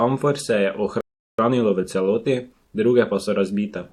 amfor se je ohranilo v celoti, druge pa so razbite.